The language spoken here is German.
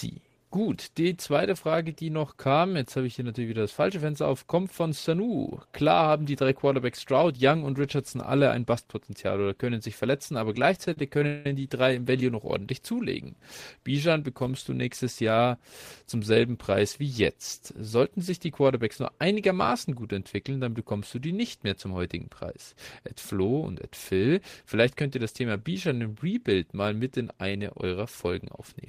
see. Gut, die zweite Frage, die noch kam, jetzt habe ich hier natürlich wieder das falsche Fenster auf, kommt von Sanu. Klar haben die drei Quarterbacks Stroud, Young und Richardson alle ein Bastpotenzial oder können sich verletzen, aber gleichzeitig können die drei im Value noch ordentlich zulegen. Bijan bekommst du nächstes Jahr zum selben Preis wie jetzt. Sollten sich die Quarterbacks nur einigermaßen gut entwickeln, dann bekommst du die nicht mehr zum heutigen Preis. Ed Flo und Ed Phil, vielleicht könnt ihr das Thema Bijan im Rebuild mal mit in eine eurer Folgen aufnehmen.